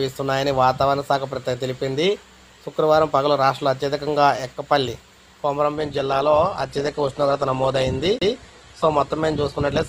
వీస్తున్నాయని వాతావరణ శాఖ తెలిపింది శుక్రవారం పగల రాష్ట్రంలో అత్యధికంగా ఎక్కపల్లి కొమరంభీం జిల్లాలో అత్యధిక ఉష్ణోగ్రత నమోదైంది సో మొత్తం మేము చూసుకున్నట్లయితే